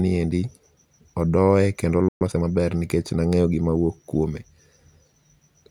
odoye kendo olose maber nikech na nge'yo ga gimawuok kuome.